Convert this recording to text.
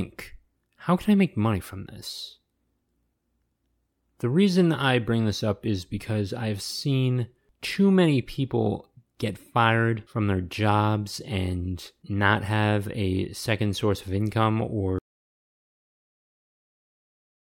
how can I make money from this? The reason I bring this up is because I've seen too many people get fired from their jobs and not have a second source of income or